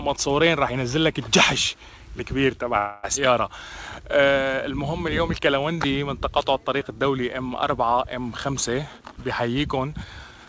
امتصورين رح ينزل لك الجحش الكبير تبع السياره أه المهم اليوم الكلوندي من تقاطع الطريق الدولي ام 4 ام 5 بحييكم